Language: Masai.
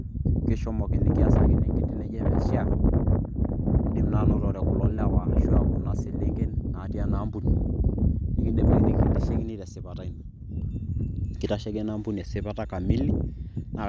kishomoki nikiasakini enkiti naijio emeishia indim naa anotore kulo lewa ashua kuna selenken naatii ena ampuni nekindim ake nikintashekini tesipata ino keitasheki ena ampuni esipata kamili